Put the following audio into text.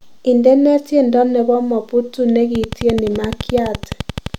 Indene tyendo nebo moputu negiityeni makiati